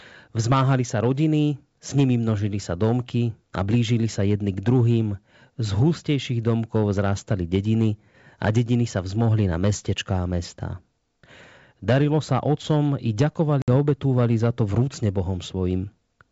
Vzmáhali sa rodiny, s nimi množili sa domky a blížili sa jedni k druhým, z hustejších domkov zrástali dediny a dediny sa vzmohli na mestečká a mesta. Darilo sa otcom i ďakovali a obetúvali za to vrúcne Bohom svojim,